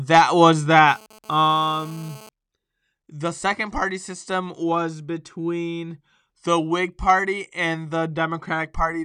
That was that. Um, the second party system was between the Whig Party and the Democratic Party